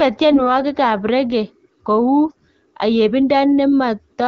tienwogik ab Reggae kou ayebindo ne matakunot